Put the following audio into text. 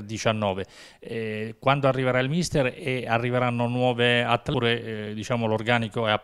19. Eh, quando arriverà il mister e arriveranno nuove atlete oppure eh, diciamo, l'organico è a